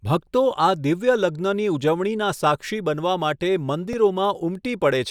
ભક્તો આ દિવ્ય લગ્નની ઉજવણીના સાક્ષી બનવા માટે મંદિરોમાં ઉમટી પડે